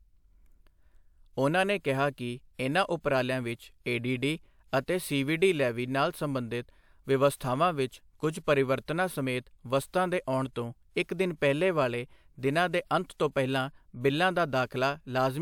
ਉਨ੍ਹਾਂ ਨੇ ਕਿਹਾ ਕਿ ਇਨ੍ਹਾਂ ਉਪਰਾਲਿਆਂ ਵਿੱਚ ਏ ਡੀ ਡੀ ਅਤੇ ਸੀ ਵੀ ਡੀ ਲੈਵੀ ਨਾਲ ਸਬੰਧਤ ਵਿਵਸਥਾਵਾਂ ਵਿੱਚ ਕੁਝ ਪਰਿਵਰਤਨਾਂ ਸਮੇਤ ਵਸਤਾਂ ਦੇ ਆਉਣ ਤੋਂ ਇੱਕ ਦਿਨ ਪਹਲਿਾਂ ਵਾਲੇ ਦਿਨ ਦੇ ਅੰਤ ਤੋਂ ਪਹਿਲਾਂ ਬਿੱਲਾਂ ਦਾ ਦਾਖ਼ਲਾ ਲਾਜ਼ਮੀ